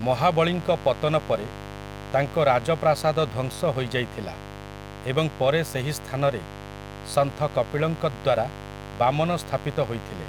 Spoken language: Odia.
ମହାବଳୀଙ୍କ ପତନ ପରେ ତାଙ୍କ ରାଜପ୍ରାସାଦ ଧ୍ୱଂସ ହୋଇଯାଇଥିଲା ଏବଂ ପରେ ସେହି ସ୍ଥାନରେ ସନ୍ଥ କପିଳଙ୍କ ଦ୍ୱାରା ବାମନ ସ୍ଥାପିତ ହୋଇଥିଲେ ।